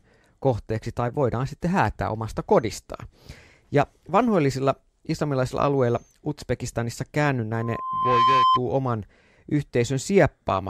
kohteeksi tai voidaan sitten häätää omasta kodistaan. Ja vanhoillisilla islamilaisilla alueilla Uzbekistanissa käännynnäinen voi joutua oman yhteisön sieppaamaksi